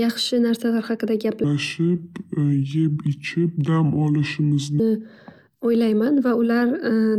yaxshi narsalar haqida gaplashib, yeb ichib dam olishimizni o'ylayman. Va ular